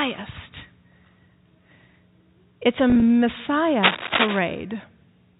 highest. It's a Messiah parade.